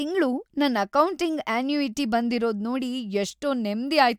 ತಿಂಗ್ಳು ನನ್ ಅಕೌಂಟಿಗ್‌ ಅನ್ಯೂಇಟಿ ಬಂದಿರೋದ್‌ ನೋಡಿ ಎಷ್ಟೋ ನೆಮ್ದಿ ಆಯ್ತು